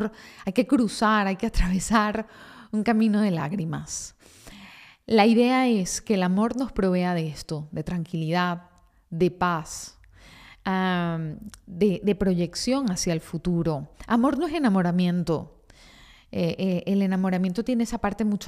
hay que cruzar, hay que atravesar un camino de lágrimas. La idea es que el amor nos provea de esto, de tranquilidad, de paz, de, proyección hacia el futuro. Amor no es enamoramiento. Eh, eh, el enamoramiento tiene esa parte mucho